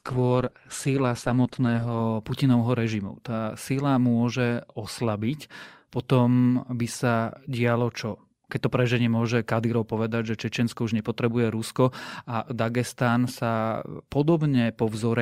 skôr síla samotného Putinovho režimu. Tá síla môže oslabiť, potom by sa dialo čo? keď to preženie môže Kadyrov povedať, že Čečensko už nepotrebuje Rusko a Dagestán sa podobne po vzore